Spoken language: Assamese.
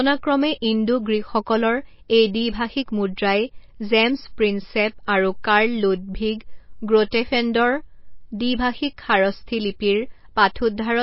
ঘটনাক্ৰমে ইণ্ডো গ্ৰীকসকলৰ এই দ্বি ভাষিক মুদ্ৰাই জেমছ প্ৰিনছেপ আৰু কাৰ্ল লুডভিগ গ্ৰোটেফেণ্ডৰ দ্বি ভাষিক খাৰষ্ঠী লিপীৰ পাঠোদ্ধাৰত